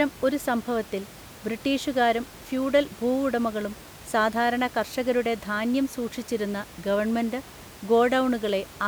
ഒരു സംഭവത്തിൽ, ബ്രിട്ടീഷുകാരും ഫ്യൂഡൽ ഭൂവുടമകളും സാധാരണ കർഷകരുടെ ധാന്യം സൂക്ഷിച്ചിരുന്ന ഗവൺമെന്റ് ഗോഡൗണുകളെ